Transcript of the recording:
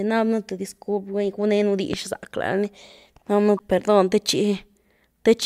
giniabnú thë disculp, bal, guné nú dix zack lá rani, gniab un perdón te txi-te txi